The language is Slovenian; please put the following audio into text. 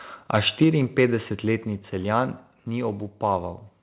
A štiriinpetdesetletni Celjan ni obupaval.